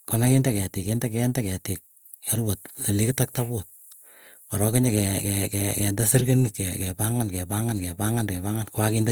Konakinde ketik, kende ketik arukot lekit ak taput korok kenyekende sirikenik kepangan kepangan kepangan kepangan kokakinde